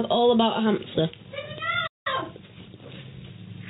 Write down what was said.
all about a hamster.